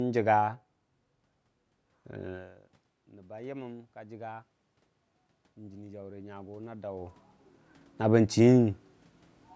jəgga nəbba yəm məm k jəgga n'jənni jaurə na dau n'chii